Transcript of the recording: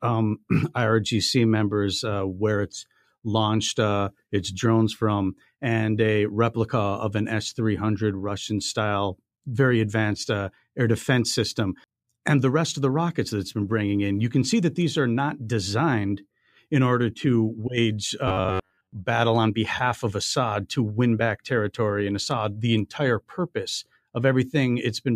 um, IRGC members uh, where it's launched uh, its drones from and a replica of an S-300 Russian style, very advanced uh, air defense system. And the rest of the rockets that it's been bringing in, you can see that these are not designed in order to wage uh, battle on behalf of Assad to win back territory. And Assad, the entire purpose of everything it's been